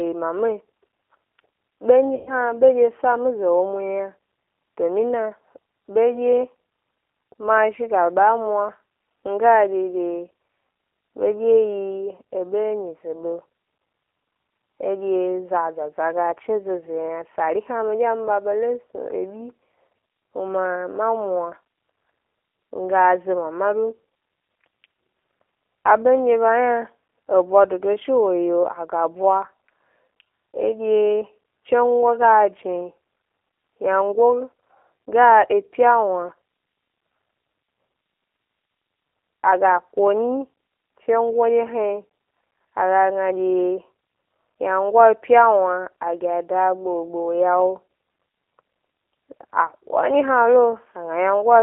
yi mama yi ɓeɗye ɓe ɗye hna ɓe ɗye sa mi za wo mu m yna, domin ɓeɗye ma zhi ga ɓa mwa yna mi ga ɗye ɗye ɓeɗye yi eɓe é nyize ɓe eɗye zaza ga chni zeze yna, sari hna miɗye ma ɓe lo snu eɓyi kuma ma mwa, mi ga ze mama du, aɓend; dye ɓa hna ebwa dodo zhi wo yi lo aga bwa eɗye tsongo jni, wyango ga epya wna, a gi a ko ńyi tsongo ɗye hna yi, a ga gna ɗye wyango a epya wna a gi a da gbo gbo wo ya wo, a ko ńyi hna lo a gna wyango a